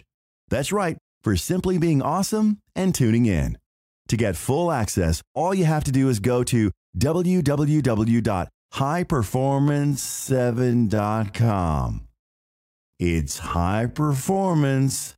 That's right, for simply being awesome and tuning in. To get full access, all you have to do is go to www.highperformance7.com. It's high performance,